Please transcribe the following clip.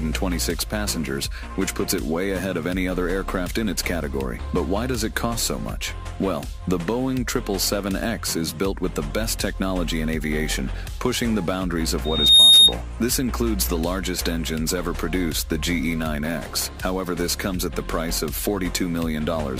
426 passengers, which puts it way ahead of any other aircraft in its category. But why does it cost so much? Well, the Boeing 777X is built with the best technology in aviation, pushing the boundaries of what is possible. This includes the largest engines ever produced, the GE9X. However, this comes at the price of $42 million